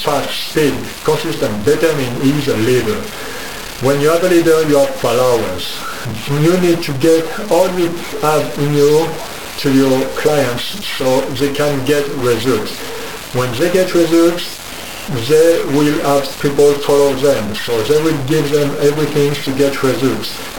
fast, speed, consistent, determined, he is a leader. When you have a leader, you have followers you need to get all you have in you to your clients so they can get results. When they get results, they will have people follow them, so they will give them everything to get results,